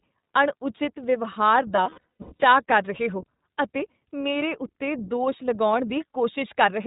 ਅਣਉਚਿਤ ਵਿਵਹਾਰ ਦਾ ਬਚਾਅ ਕਰ ਰਹੇ ਹੋ ਅਤੇ ਮੇਰੇ ਉੱਤੇ ਦੋਸ਼ ਲਗਾਉਣ ਦੀ ਕੋਸ਼ਿਸ਼ ਕਰ ਰਹੇ